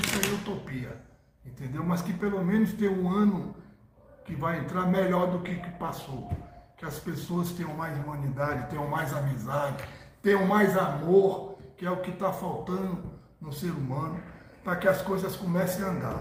isso é utopia, entendeu? Mas que pelo menos tenha um ano que vai entrar melhor do que, que passou. Que as pessoas tenham mais humanidade, tenham mais amizade, tenham mais amor, que é o que está faltando no ser humano, para que as coisas comecem a andar.